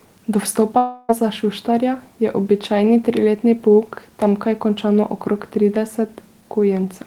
Do vstopa Janeza Šuštarja je običajni triletni pouk tamkaj končalo okrog trideset gojencev.